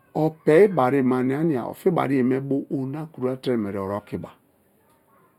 o pe̠i bane me ani̠a-ni̠a ofibare me bo orina kura tre me ori̠ oki̠ba